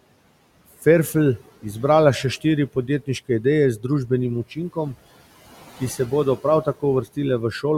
Ferfl izbrala še štiri podjetniške ideje z družbenim učinkom, ki se bodo prav tako uvrstile v šolo